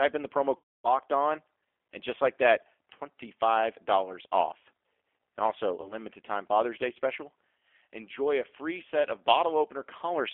type in the promo locked on, and just like that, $25 off. And also a limited time Father's Day special. Enjoy a free set of bottle opener collar